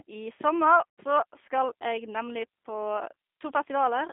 I sommer så skal jeg nemlig på to festivaler.